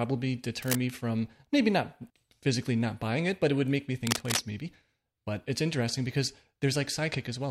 probably deter me from maybe not physically not buying it, but it would make me think twice maybe. But it's interesting because there's like Sidekiq as well,